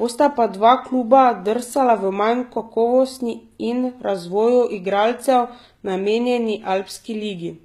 Bosta pa dva kluba drsala v manj kakovostni in razvoju igralcev namenjeni Alpski ligi.